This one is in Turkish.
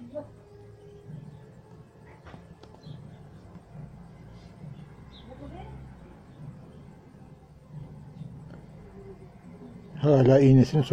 Hala iğnesini